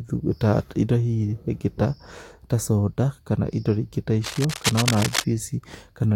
rĩngĩ ta conda kana rĩngĩ indo ta icio, kana o na ta juice kana